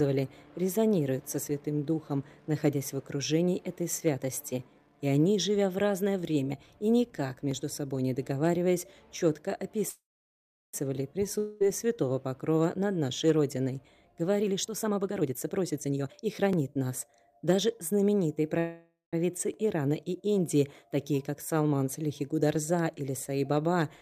резонируют со Святым Духом, находясь в окружении этой святости – и они, живя в разное время и никак между собой не договариваясь, четко описывали присутствие святого покрова над нашей Родиной, говорили, что сама Богородица просит за нее и хранит нас – даже знаменитые провидцы Ирана и Индии, такие как Салман Салихигударза или Саибаба,